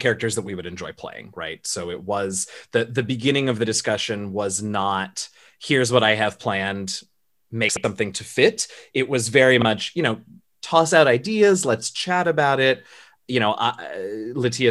characters that we would enjoy playing right so it was the the beginning of the discussion was not here's what i have planned make something to fit it was very much you know toss out ideas let's chat about it you know uh, latia's